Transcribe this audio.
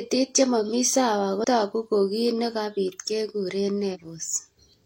Tigitik che mamii sawa taku kuu kii ne kapit nekikure Nevus.